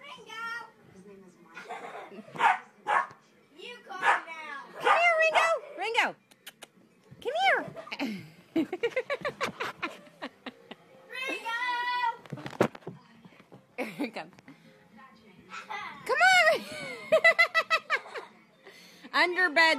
Ringo! you calm down. Come here, Ringo! Ringo! Come here! Ringo! Here he comes. Under bed